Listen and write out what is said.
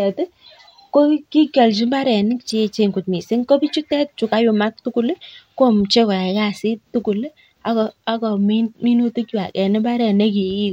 kokikyalchi imbaronok cheyechen kot mising kobichutet chi kayumak tugul komuche koyai kasit tugul akomin minutik chwak en imbaret nekikikochi